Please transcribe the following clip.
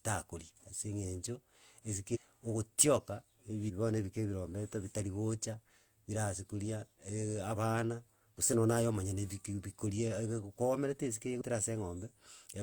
chitakori. Ase engencho. esike ogwotioka. ebinto buna ebirombeta bitari gocha birase koria abana gose nonya aye omonyone. Bikoria koomerete esike. korwa ase engombe